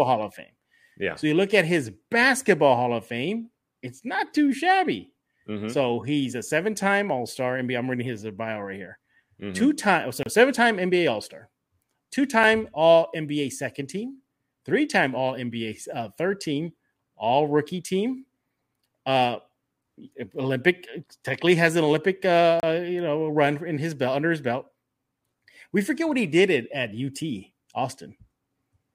true. Hall of Fame. Yeah. So you look at his Basketball Hall of Fame; it's not too shabby. Mm-hmm. So he's a seven time All Star NBA. I'm reading his bio right here. Mm-hmm. Two time, so seven time NBA All Star, two time All NBA second team, three time All NBA uh, third team, All Rookie team, uh, Olympic technically has an Olympic uh, you know run in his belt under his belt. We forget what he did at, at UT Austin.